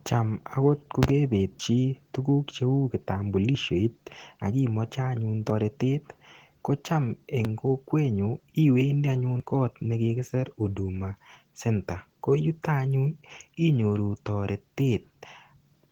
Cham agot ko kebet chi tuguk cheu kitambolishoit ak imoche anyun toretet kocham eng kokwenyu iwendi anyun kot nekikisir huduma centre. Yuto anyun inyoru toretet.